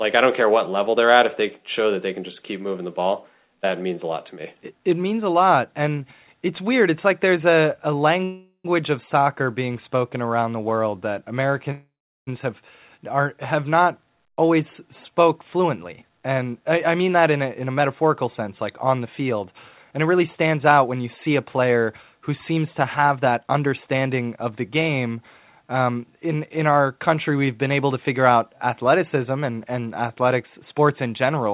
like I don't care what level they're at, if they show that they can just keep moving the ball, that means a lot to me. It, it means a lot, and it's weird. It's like there's a, a language of soccer being spoken around the world that Americans have are have not always spoke fluently, and I, I mean that in a in a metaphorical sense, like on the field, and it really stands out when you see a player who seems to have that understanding of the game. Um, in in our country, we've been able to figure out athleticism and and athletics sports in general,